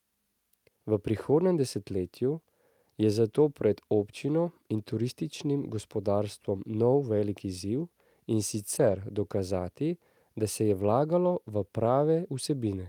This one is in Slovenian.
V prihodnjem desetletju je zato pred občino in turističnim gospodarstvom nov velik izziv, in sicer dokazati, da se je vlagalo v prave vsebine.